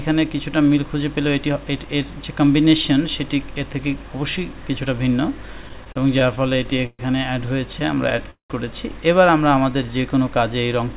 এখানে কিছুটা মিল খুঁজে পেলেও এটি এর যে কম্বিনেশন সেটি এর থেকে অবশ্যই কিছুটা ভিন্ন এবং যার ফলে এটি এখানে অ্যাড হয়েছে আমরা অ্যাড করেছি এবার আমরা আমাদের যে কোনো কাজে এই রঙটি